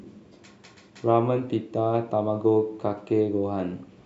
Ramen Pita Tamago Kake Gohan